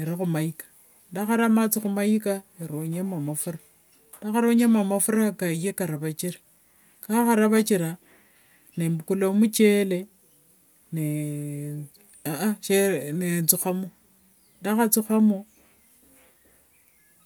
nera khumaika. Ndakhara amathi khumaika, eronyiemo mafura. Ndakharonyiamo mafura kaye karavachira. Kwakharavachira, nembukula muchere ne aa she thukhamo. Ndakgathukhamo,